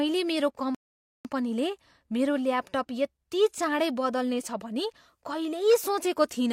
मैले मेरो कम्पनीले मेरो ल्यापटप यति चाँडै बदल्नेछ भनी कहिल्यै सोचेको थिइनँ!